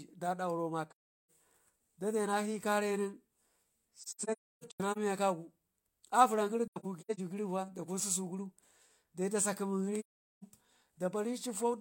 da dauroma dadde nakshi i'kare nen sena ripcina miya kagu avərrargəri dakun keji gerufa dakun susugərru dayi da sakemin gəri dabanci fau